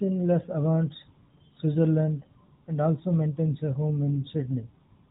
in Les Avants, Switzerland and also maintains a home in Sydney.